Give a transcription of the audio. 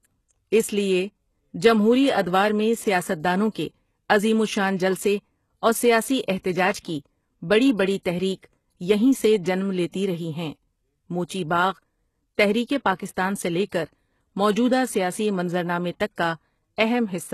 اس لیے جمہوری ادوار میں سیاست دانوں کے عظیم الشان جلسے اور سیاسی احتجاج کی بڑی بڑی تحریک یہیں سے جنم لیتی رہی ہیں موچی باغ تحریک پاکستان سے لے کر موجودہ سیاسی منظر نامے تک کا اہم حصہ